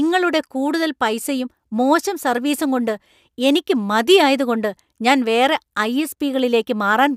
നിങ്ങളുടെ കൂടുതൽ പൈസയും ,മോശം സർവീസും കൊണ്ട് എനിക്ക് മതിയായതുകൊണ്ട് ഞാൻ വേറെ ഐ.എസ്.പി.കളിലെക്ക് മാറാൻ